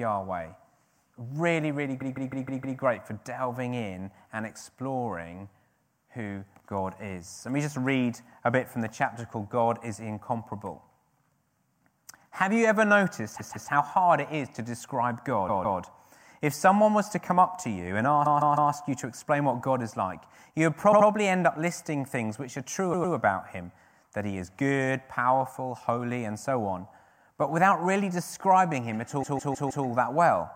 Yahweh. Really, really great for delving in and exploring who God is. Let me just read a bit from the chapter called God is Incomparable. Have you ever noticed how hard it is to describe God? If someone was to come up to you and ask you to explain what God is like, you would probably end up listing things which are true about him that he is good, powerful, holy, and so on but without really describing him at all that well.